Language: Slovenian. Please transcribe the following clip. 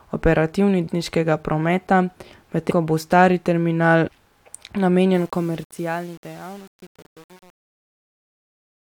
operativni potniškega prometa, medtem ko bo stari terminal namenjen komercialni dejavnosti, trgovinam in tudi zabavi.